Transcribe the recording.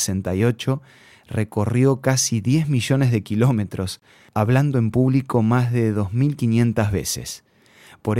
68 recorrió casi 10 millones de kilómetros, hablando en público más de 2.500 veces. Por